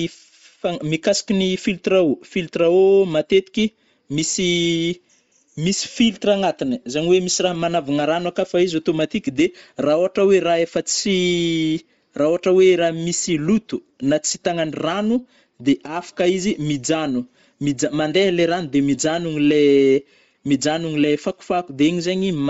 f fan mikasiky ny filtre eau- filtre eau matetiky misy misy filtre agnatiny ai, zany oe misy rah manavagna rano akao fa izy automatiky de rah ôhatra oe rah efa tsy rah ôhatra oe rah misy loto na tsitagna ny rano de afka izy mijano, mijano - mandeha le rano de mijanogno le- mijanogno le fakofako de igny zegny